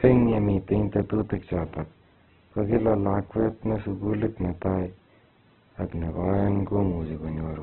eng yemami tetutik chotok , ko kila lakwet ne sukulit netai ak nebo aeng komuchi konyor